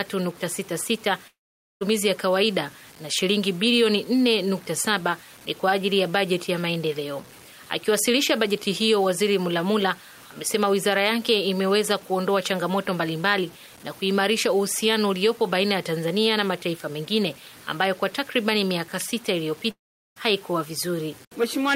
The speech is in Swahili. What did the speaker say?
203.66 matumizi ya kawaida na shilingi bilioni 4.7 ni kwa ajili ya bajeti ya maendeleo. Akiwasilisha bajeti hiyo, Waziri Mulamula amesema wizara yake imeweza kuondoa changamoto mbalimbali na kuimarisha uhusiano uliopo baina ya Tanzania na mataifa mengine ambayo kwa takribani miaka sita iliyopita haikuwa vizuri. Mheshimiwa